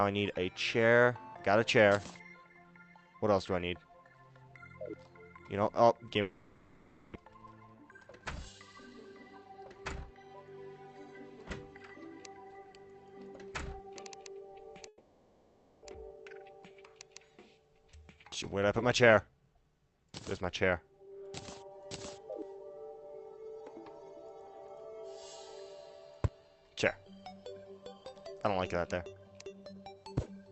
I need a chair. Got a chair. What else do I need? You know, oh, give Where'd I put my chair? There's my chair. I don't like that there.